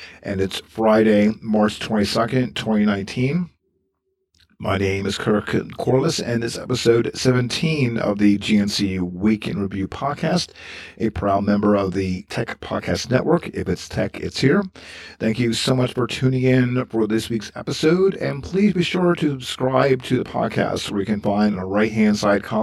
and it's Friday, March 22nd, 2019. My name is Kirk Corliss, and this episode 17 of the GNC Week in Review podcast, a proud member of the Tech Podcast Network. If it's tech, it's here. Thank you so much for tuning in for this week's episode, and please be sure to subscribe to the podcast where you can find on the right hand side column